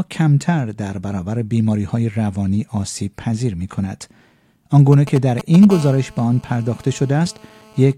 کمتر در برابر بیماری های روانی آسیب پذیر می کند. آنگونه که در این گزارش به آن پرداخته شده است، یک